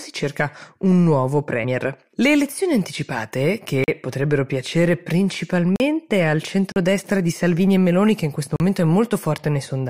si cerca un nuovo premier. Le elezioni anticipate, che potrebbero piacere principalmente al centrodestra di Salvini e Meloni, che in questo momento è molto forte nei